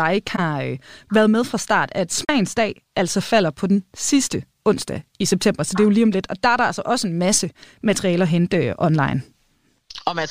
der ikke har øh, været med fra start, at smagens dag altså falder på den sidste onsdag i september, så det er jo lige om lidt. Og der er der altså også en masse materialer at hente øh, online. Og masser